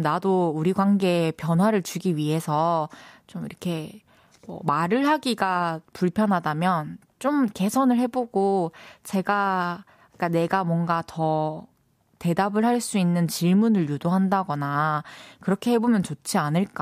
나도 우리 관계에 변화를 주기 위해서 좀 이렇게 뭐 말을 하기가 불편하다면 좀 개선을 해보고 제가, 그러니까 내가 뭔가 더 대답을 할 수 있는 질문을 유도한다거나 그렇게 해보면 좋지 않을까